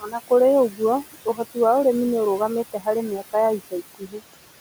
O na kũrĩ ũguo, ũhoti wa ũrĩmi nĩ ũrũgamĩte harĩ mĩaka ya ica ikuhĩ.